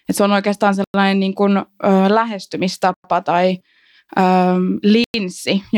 Et se on oikeastaan sellainen niin kuin, ö, lähestymistapa tai ö, linssi,